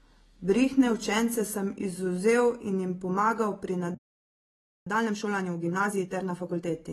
Brihtne učence sem izvzel in jim pomagal pri nadaljnjem šolanju v gimnaziji ter na fakulteti.